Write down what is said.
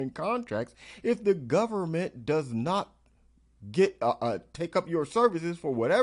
contracts, if the government does not get uh, uh, take up your services for whatever